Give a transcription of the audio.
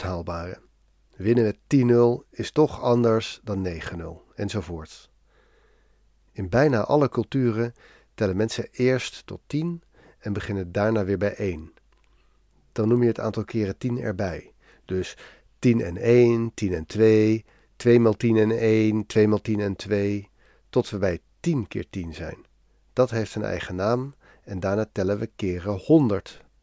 haalbare. Winnen met 10-0 is toch anders dan 9-0, enzovoort. In bijna alle culturen tellen mensen eerst tot 10 en beginnen daarna weer bij 1. Dan noem je het aantal keren 10 erbij. Dus 10 en 1, 10 en 2, 2 maal 10 en 1, 2 maal 10 en 2, tot we bij 10 keer 10 zijn. Dat heeft een eigen naam en daarna tellen we keren 100